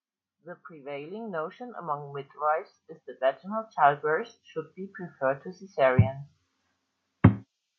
The prevailing notion among midwifes is that vaginal childbirths should be preferred to cesareans.